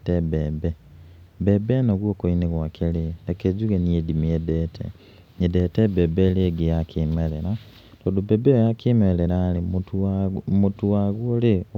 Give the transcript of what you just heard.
mbembe, mbembe ĩno guoko-inĩ gwake-rĩ reke njuge niĩ ndimĩendete. Nyendete mbembe ĩrĩa ĩngĩ ya kĩmerera, tondũ mbembe iyo ya kĩmerera mũtu waguo rĩ